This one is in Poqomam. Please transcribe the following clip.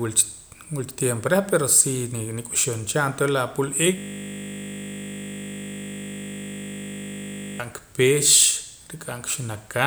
wila cha tiempo reh pero si nik'uxum cha entoon la pul'ik nrik'ab' aka pix rik'a' ka xunakat